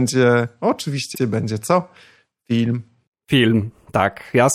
będzie, oczywiście będzie co? Film. Film, tak. Ja